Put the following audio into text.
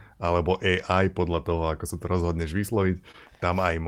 alebo AI podľa toho, ako sa to rozhodneš vysloviť tam aj